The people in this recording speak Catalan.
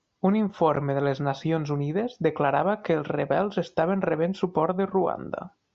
Un informe de les Nacions Unides declarava que els rebels estaven rebent suport de Ruanda.